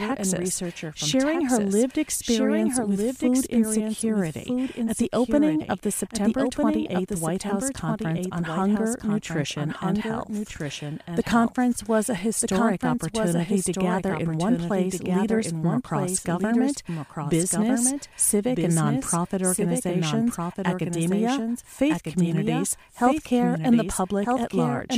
and researcher from Texas, sharing her lived experience with food insecurity at the opening of the September 28th White House Conference on Hunger, Nutrition, and Health. The conference was a historic opportunity to gather in one place leaders from across government, business, civic and nonprofit organizations, academia, faith communities, healthcare, and